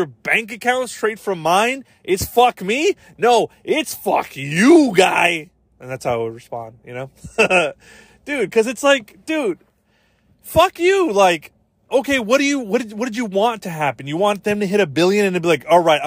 bank account straight from mine. It's fuck me. No, it's fuck you, guy. And that's how I would respond, you know, dude. Because it's like, dude, fuck you. Like, okay, what do you what did what did you want to happen? You want them to hit a billion and to be like, all right,